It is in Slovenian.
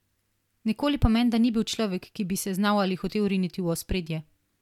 Nikoli pa menda ni bil človek, ki bi se znal ali hotel riniti v ospredje.